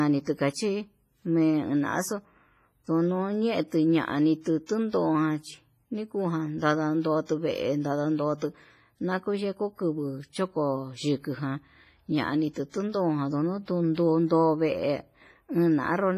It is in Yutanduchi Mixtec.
nani tikachí ñe'e ñaxuu nunñe tuu nani tuu antuan chí, kujan nadandotu veendu nadadoton nakuyeku kubuu choko yikoján ñanii tundun ndungutun nduu tunduntun ve'e unaronajan